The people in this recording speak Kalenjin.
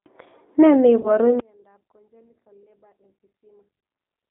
Ne neiparu miandopCongenital labor emphysema